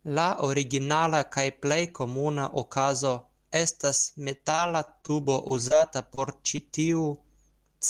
La originala kaj plej komuna okazo estas metala tubo uzata por ĉi tiu